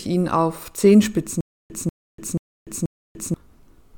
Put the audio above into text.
ihnen auf Zehenspitzen